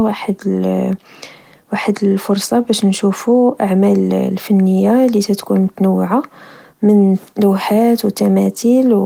واحد الفرصة باش نشوف أعمال الفنية لكتكون متنوعة، من لوحات، وتماثيل، أو